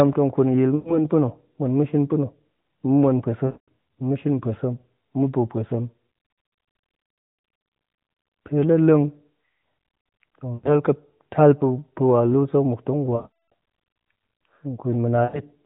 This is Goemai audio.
tong kwal yin yil muan pa̱na̱ muan ma̱ shin pa̱na̱ ma̱ muan pa̱sem, ma̱ shin pa̱sem, ma̱ buk pa̱sem. pe la leng tong tal kaper pa̱walu sekmuk tong wa tong kut ma̱ na bit,